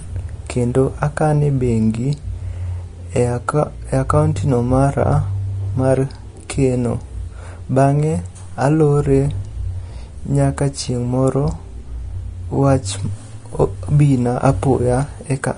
kendo akano e bengi e akaontno mara mar keno, bang'e alore nyaka chieng' moro wach bina apoya eka